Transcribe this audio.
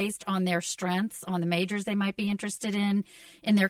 based on their strengths, on the majors they might be interested in, in their